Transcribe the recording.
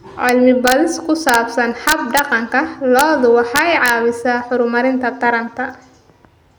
Cilmi-baadhis ku saabsan hab-dhaqanka lo'du waxay caawisaa horumarinta taranta.